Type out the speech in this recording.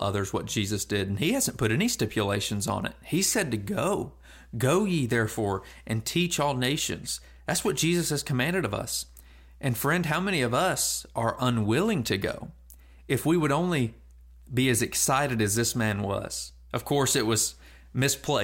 others what Jesus did, and he hasn't put any stipulations on it. He said to go. Go ye therefore and teach all nations. That's what Jesus has commanded of us. And friend, how many of us are unwilling to go? If we would only be as excited as this man was. Of course, it was misplaced